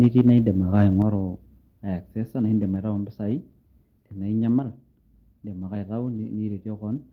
nitii, naa idim ake aing'oru, access naa idim aitayu impisai, tenaa inyamal, idim ake aitau niretie kewon,